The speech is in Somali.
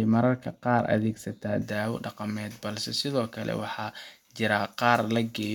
mararka qaar adeegsataa dawo dhaqameed, balse sidoo kale waxaa jira qaar la geeyo